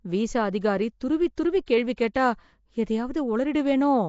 Visa அதிகாரி துருவி துருவி கேள்வி கேட்டா எதையாவது ஒளறிடுவேனோ!